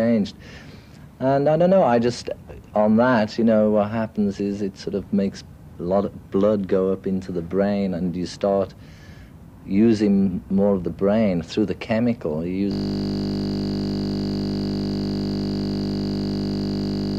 changed. And I don't know, I just, on that, you know, what happens is it sort of makes a lot of blood go up into the brain, and you start using more of the brain through the chemical. You use get